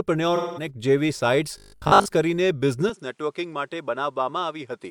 Entrepreneur Connect જેવી sites ખાસ કરીને બિઝનેસ નેટવર્કિંગ માટે બનાવવામાં આવી હતી.